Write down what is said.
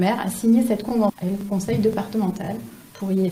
maire à signer cette convention avec le Conseil départemental pour y